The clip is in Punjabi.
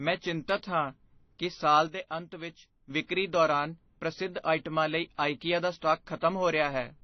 ਮੈਂ ਚਿੰਤਤ ਹਾਂ ਕਿ ਸਾਲ ਦੇ ਅੰਤ ਵਿੱਚ ਵਿਕਰੀ ਦੌਰਾਨ ਪ੍ਰਸਿੱਧ ਆਈਟਮਾਂ ਲਈ ਆਈਕੀਆ ਦਾ ਸਟਾਕ ਖ਼ਤਮ ਹੋ ਰਿਹਾ ਹੈ।